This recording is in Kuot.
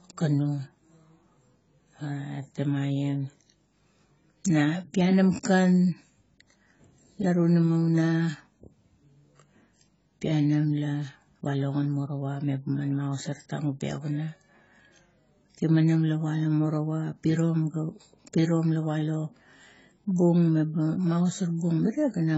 kanu, na pianam kan la runama una, pianam la walo morowa meba magosar tang ubiap una. Kimanam la walo morowa, pirom ga pirom la walo bun meba magosar buong mire ganam